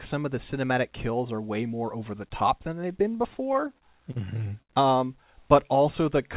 some of the cinematic kills are way more over the top than they've been before. Mm-hmm. Um, but also the